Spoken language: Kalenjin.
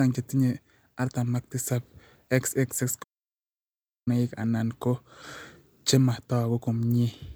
chetinye 47 XXX ko kabarunoik anan ko che matoku komnyie.